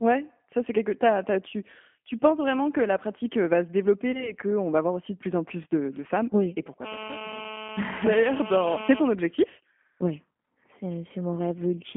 Ouais, ça, c'est quelque. chose. as, tu tu penses vraiment que la pratique euh, va se développer qu'on va voir aussi de plus en plus de, femmes Oui. Et pourquoi pas toi, j'ai envie de dire. D'ailleurs, dans... c'est ton objectif Oui, c'est mon rêve ultime,